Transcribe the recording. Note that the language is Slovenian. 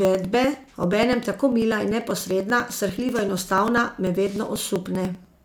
izvedbe, obenem tako mila in neposredna, srhljivo enostavna, me vedno osupne.